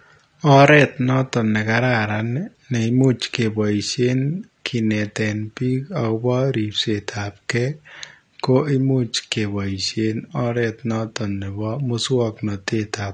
Oret notoon nekararaan ii neimuuch kebaisheen kineteen biik agobo ripseet ab gei ko imuuch kebaisheen oreet nebo musangnatet ab